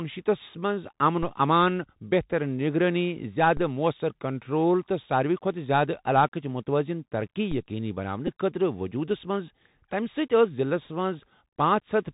کنُشیٖتھ مَنٛز امن و امان، بہتر نگرٲنی، زیٛادٕ مؤثر کنٹرول تہٕ سارؠوی کھۄتہٕ زیٛادٕ علاقٕچ متوازن ترقی یقینی بناونہٕ خٲطرٕ وجودَس مَنٛز تَمؠ ساتھ ٲسؠ ضِلَس مَنٛز پأنژہ ہتھ